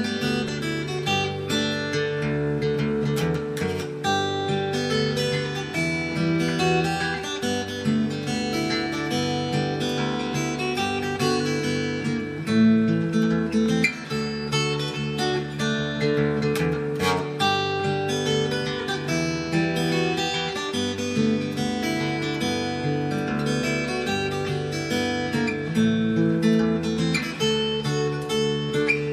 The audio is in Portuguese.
Música